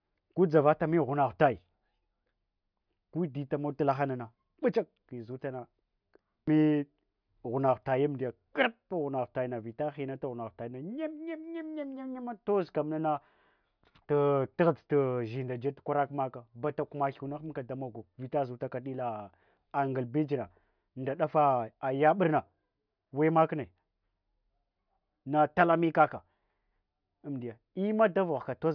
ghuna hutia gu ditamol alahanana bachakwa gi dʒutana huna hutia amdiya krapghuma hutia na vita himata ghuna hutakna nyam, nyam nyam nyam nyam todʒka munana todʒ zhinda jeb tu kworak maka, mbatn kuma hyuna hambla damogo, vita zutaka ɗila ngalbijna nda ɗafa yaɓurna we makne na talamu kakandiya, imma da voghka